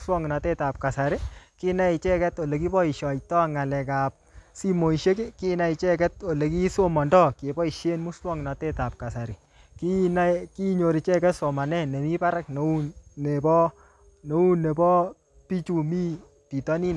muswoknotetap kasari, kinai icheket ole kiboisoitoi ng'alekap simoishek, kinai icheket ole kisomandoi keboisien muswoknotetap kasari. Kinai kinyor icheket somanet nemii barak neuu nebo-neu nebo bichu mii bitonin